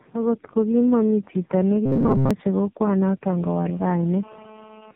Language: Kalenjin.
Okot kokimomi chito nekimomoche kokwanoton kowal kainet